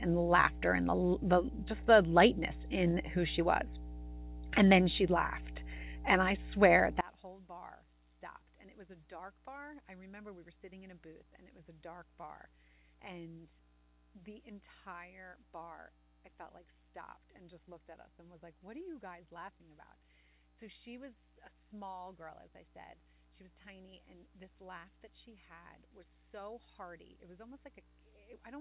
and the laughter and the, the just the lightness in who she was. And then she laughed and I swear that whole bar stopped. And it was a dark bar. I remember we were sitting in a booth and it was a dark bar. And the entire bar I felt like stopped and just looked at us and was like, What are you guys laughing about? So she was a small girl, as I said. She was tiny. And this laugh that she had was so hearty. It was almost like a, I don't want to say